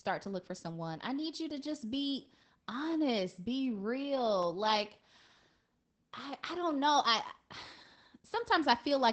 start to look for someone, I need you to just be honest, be real. Like, I, I don't know. I sometimes I feel like